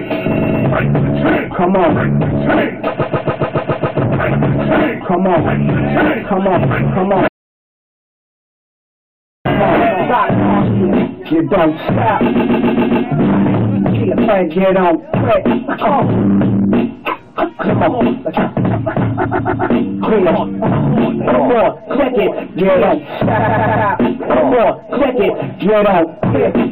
break the chain, come on, break the chain, break the chain, come on, break the chain come on, come on, come on, come on, on, come on, stop. You don't stop. You can't get on quick. Come on. Come on. Come on. check it. You don't Stop. Come on. check it. Get on. Click.